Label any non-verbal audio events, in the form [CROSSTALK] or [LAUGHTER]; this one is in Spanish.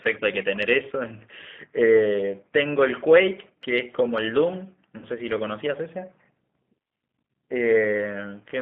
defecto hay que tener eso. [LAUGHS] Eh, tengo el Quake, que es como el Doom, no sé si lo conocías ese. Eh, ¿qué